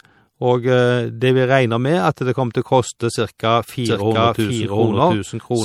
Og det vi regner med, at det kommer til å koste cirka fire hundre tusen kroner